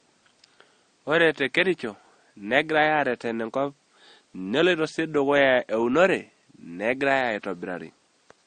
Ore te Kericho, negirai aareten enkop neloito sii dukuya eunore negira aitobirari.